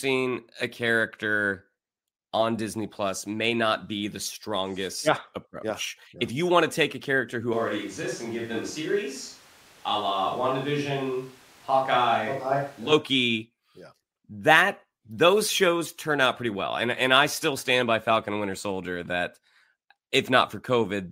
a character on Disney Plus may not be the strongest yeah. approach. Yeah. Yeah. If you want to take a character who already exists and give them a series, a la WandaVision, Hawkeye, Hawkeye. Loki, yeah. that those shows turn out pretty well. And and I still stand by Falcon and Winter Soldier that if not for COVID,